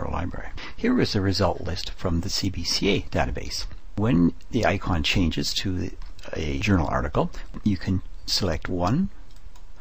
library. Here is a result list from the CBCA database. When the icon changes to a journal article, you can select one